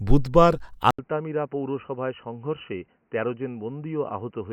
বুধবার আলতামিরা পৌরসভায় সংঘর্ষে তেরোজন বন্দীও আহত